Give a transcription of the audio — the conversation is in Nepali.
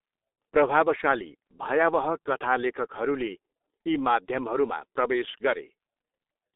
प्रभावशाली भयावह कथा लेखकहरूले यी माध्यमहरूमा प्रवेश गरे।